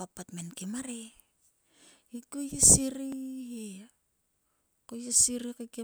papat kmenkim mar e. He ku ngai gia sirei he. Ko ngai gia sirei keikiem